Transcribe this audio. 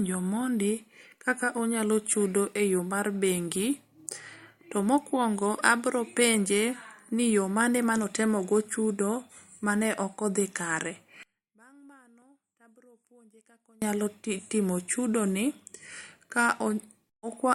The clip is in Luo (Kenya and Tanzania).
mondi kaka onyalo chudo e yo mar bengi, to mokwongo abropenje ni yo mane manotemogo chudo ma ne ok odhi kare. Bang' mano tabropuonje kaka onyalo timo chudone ka